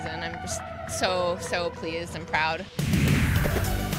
season. I'm just so, so pleased and proud.